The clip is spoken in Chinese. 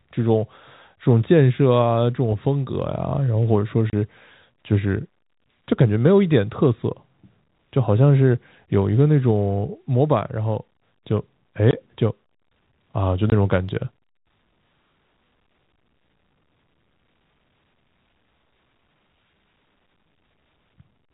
这种这种建设啊，这种风格呀、然后或者说是就是就感觉没有一点特色。就好像是有一个那种模板，然后就哎就啊就那种感觉。